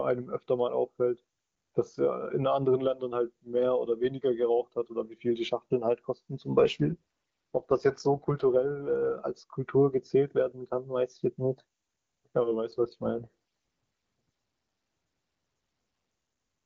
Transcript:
einem öfter mal auffällt, dass ja in anderen Ländern halt mehr oder weniger geraucht hat oder wie viel die Schachteln halt kosten zum Beispiel. Ob das jetzt so kulturell äh, als Kultur gezählt werden kann, weiß ich jetzt nicht. Aber du weißt, was ich meine.